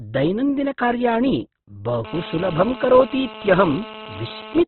दैनन्दिनकार्याणि बहु सुलभं करोतीत्यहं विस्मितः